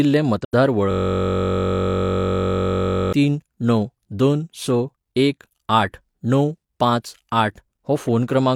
दिल्लें मतदार वळखपत्र तीन णव दोन स एक आठ णव पांच आठ हो फोन क्रमांक